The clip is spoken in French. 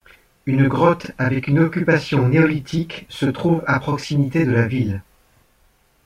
Une grotte avec une occupation néolithique se trouve à proximité de la ville.